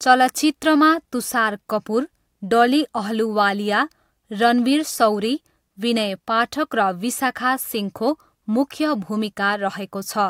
चलचित्रमा तुषार कपुर, डली अहलुवालिया, रणवीर शौरी, विनय पाठक र विसाखा सिंहको मुख्य भूमिका रहेको छ।